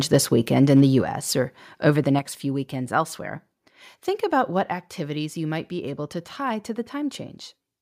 this weekend in the US or over the next few weekends elsewhere, Think about what activities you might be able to tie to the time change.